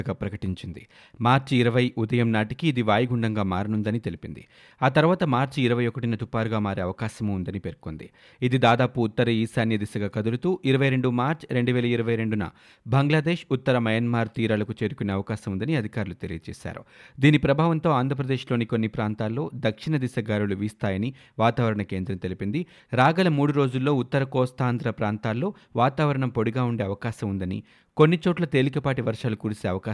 ప్రకటించింది మార్చి ఇరవై ఉదయం నాటికి ఇది వాయుగుండంగా మారనుందని తెలిపింది ఆ తర్వాత మార్చి ఇరవై ఒకటిన తుపారుగా మారే అవకాశం ఉందని పేర్కొంది ఇది దాదాపు ఉత్తర ఈశాన్య దిశగా కదులుతూ ఇరవై రెండు మార్చ్ రెండు వేల ఇరవై రెండున బంగ్లాదేశ్ ఉత్తర మయన్మార్ తీరాలకు చేరుకునే అవకాశం ఉందని అధికారులు తెలియజేశారు దీని ప్రభావంతో ఆంధ్రప్రదేశ్లోని కొన్ని ప్రాంతాల్లో దక్షిణ దిశ గాలులు వీస్తాయని వాతావరణ కేంద్రం తెలిపింది రాగల మూడు రోజుల్లో ఉత్తర కోస్తాంధ్ర ప్రాంతాల్లో వాతావరణం పొడి తోడుగా ఉండే అవకాశం ఉందని కొన్ని చోట్ల తేలికపాటి వర్షాలు కురిసే అవకాశం